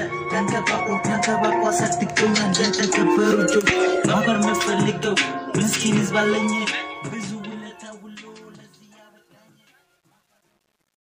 ተንከባቆ ተንከባቆ ሳትገኛ እንደተከበሩ እጆች ማበር መፈልገው ምስኪን ህዝብ አለኝ ብዙ ውለታ ውሎ ለዚህ ያበቃኝ